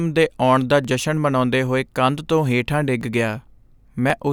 ਦੇ ਆਉਣ ਦਾ ਜਸ਼ਨ ਮਨਾਉਂਦੇ ਹੋਏ ਕੰਧ ਤੋਂ ਹੇਠਾਂ ਡਿੱਗ ਗਿਆ। ਮੈਂ